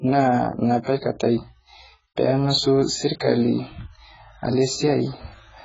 naa napa katai peang'asu sirkali ale siai